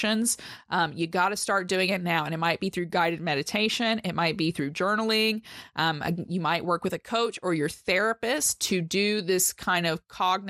emotions, um, you got to start doing it now. And it might be through guided meditation, it might be through journaling. Um, you might work with a coach or your therapist to do this kind of